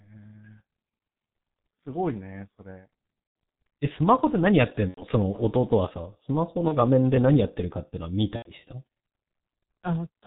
すごいね、それ。え、スマホで何やってんその弟はさ、スマホの画面で何やってるかっていうのは見たしたあ、